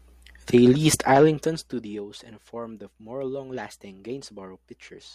They leased Islington Studios and formed the more long-lasting Gainsborough Pictures.